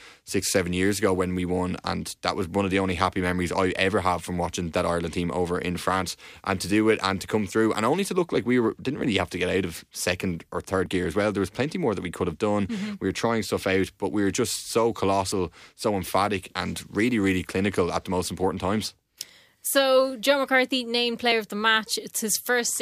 six, seven years ago when we won, and that was one of the only happy memories I ever have from watching that Ireland team over in France. And to do it and to come through, and only to look like we were didn't really have to get out of second or third gear as well. There was plenty more that we could have done. Mm-hmm. We were trying stuff out, but we were just so colossal, so emphatic, and really, really clinical at the most important times. So Joe McCarthy named player of the match. It's his first